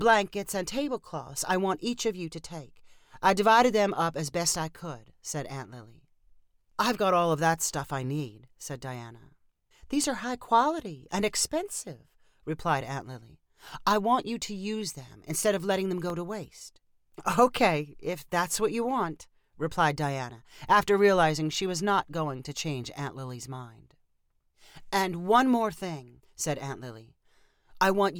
blankets, and tablecloths I want each of you to take. I divided them up as best I could, said Aunt Lily. I've got all of that stuff I need, said Diana. These are high quality and expensive, replied Aunt Lily. I want you to use them instead of letting them go to waste. Okay, if that's what you want, replied Diana, after realizing she was not going to change Aunt Lily's mind. And one more thing, said Aunt Lily. I want